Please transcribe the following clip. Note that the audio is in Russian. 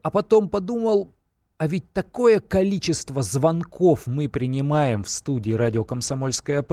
А потом подумал, а ведь такое количество звонков мы принимаем в студии «Радио Комсомольская